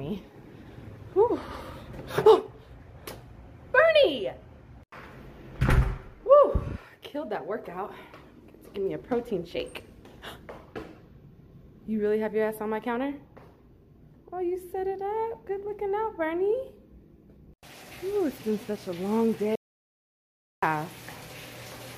me. Whew. Oh! Bernie! Woo! Killed that workout. Give me a protein shake. You really have your ass on my counter? Oh, you set it up. Good looking out, Bernie. Ooh, it's been such a long day. bath.